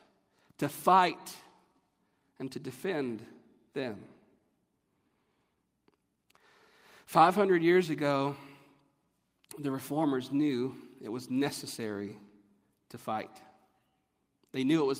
to fight, and to defend them. 500 years ago, the reformers knew it was necessary to fight. They knew it was